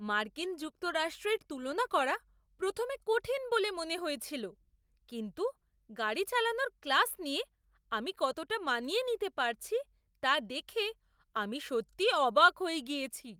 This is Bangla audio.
মার্কিন যুক্তরাষ্ট্রের তুলনা করা প্রথমে কঠিন বলে মনে হয়েছিল, কিন্তু গাড়ি চালানোর ক্লাস নিয়ে, আমি কতটা মানিয়ে নিতে পারছি তা দেখে আমি সত্যিই অবাক হয়ে গিয়েছি!